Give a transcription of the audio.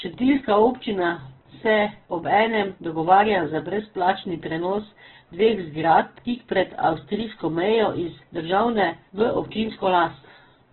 Šentiljska občina se obenem dogovarja za brezplačni prenos dveh zgradb tik pred avstrijsko mejo iz državne v občinsko last.